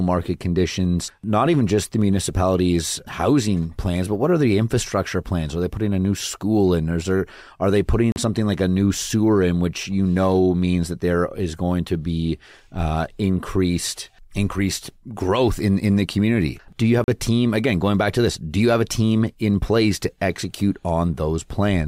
market conditions? Not even just the municipality's housing plans, but what are the infrastructure plans? Are they putting a new school in? Or is there, are they putting something like a new sewer in, which you know means that there is going to be uh, increased increased growth in, in the community. Do you have a team? Again, going back to this, do you have a team in place to execute on those plans?